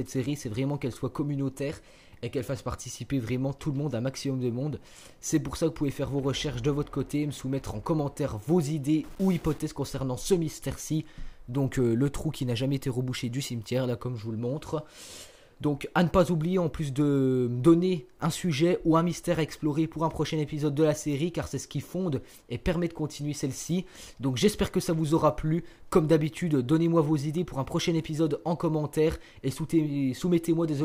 série c'est vraiment qu'elle soit communautaire et qu'elle fasse participer vraiment tout le monde, un maximum de monde. C'est pour ça que vous pouvez faire vos recherches de votre côté, me soumettre en commentaire vos idées ou hypothèses concernant ce mystère-ci. Donc euh, le trou qui n'a jamais été rebouché du cimetière, là comme je vous le montre. Donc à ne pas oublier en plus de donner un sujet ou un mystère à explorer pour un prochain épisode de la série car c'est ce qui fonde et permet de continuer celle-ci. Donc j'espère que ça vous aura plu. Comme d'habitude, donnez-moi vos idées pour un prochain épisode en commentaire et soumettez-moi désolé